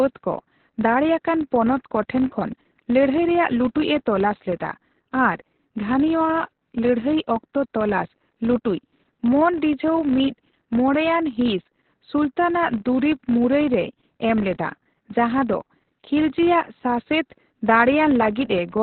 ᱠᱚ ᱫᱟᱲᱮᱭᱟᱠᱟᱱ ᱯᱚᱱᱚᱛ ᱠᱚᱴᱷᱮᱱ ᱠᱷᱚᱱ ᱞᱟᱹᱲᱦᱟᱹᱭ ᱨᱮᱭᱟᱜ ᱞᱩᱴᱡ ᱮ ᱛᱚᱞᱟᱥ ᱞᱮᱫᱟ ᱟᱨ ᱜᱷᱟᱱᱤᱢᱟᱣᱟᱜ (ᱞᱟᱹᱲᱦᱟᱹᱭ ᱚᱠᱛᱚ ᱛᱚᱞᱟᱥ ᱞᱩᱴᱩᱡ) ᱢᱚᱱᱮ ᱨᱤᱡᱷᱟᱹᱣ (ᱢᱤᱫᱼᱢᱚᱬᱮᱭᱟᱱ ᱦᱤᱸᱥ) ᱥᱩᱞᱛᱟᱱᱟᱜ ᱫᱩᱨᱤᱵ ᱢᱩᱨᱟᱹᱭ ᱨᱮᱭ ᱮᱢ ᱞᱮᱫᱟ, ᱡᱟᱦᱟᱫᱚ ᱠᱷᱤᱞᱡᱤᱭᱟᱜ ᱥᱟᱥᱮᱛ ᱫᱟᱲᱮᱭᱟᱱ ᱞᱟᱹᱜᱤᱫ ᱮ